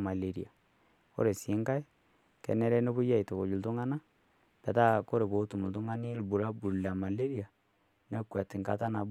malaria. Kore sii nkae kenare nepuoi aaitukuj ltung'ana metaa kore peetum ltung'ani irbulabul le malaria nekwet nkata nabo